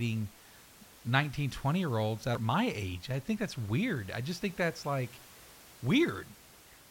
dating 19, 20 year olds at my age. I think that's weird. I just think that's like weird